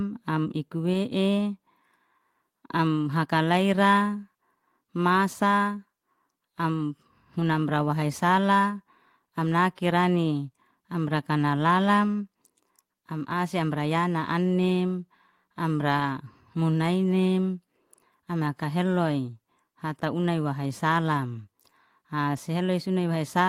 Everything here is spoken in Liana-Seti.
ikuwe'e am hakalay ra masa am huna amra wahai sala, am naki rani, am raka nalalam am ase am yana anin, amra munainim am haka heloy hata hunai wahai salam heloy suna wahai salam, ha seloy suna whai